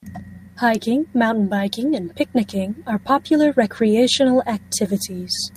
Hiking, mountain biking, and picnicking are popular recreational activities.